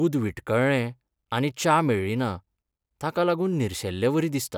दूद विठकळ्ळें आनी च्या मेळ्ळिना, ताका लागून निर्शेल्लेवरी दिसता.